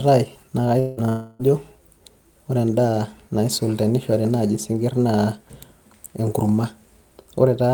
ai ore edaa sidai teneishori isinkir naa enkurma, ore taa